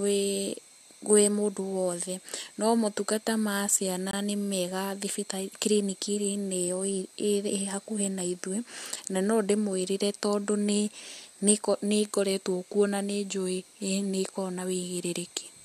kwĩ mũndũ wothe. No motungata ma ciana nĩ mega kiriniki-inĩ ĩyo ĩhakuhĩ na ithuĩ, na no ndĩmwĩrĩre tondũ nĩ ngoretwo kuo na nĩ njũĩ nĩ ĩkoragwo na wũigĩrĩrĩki.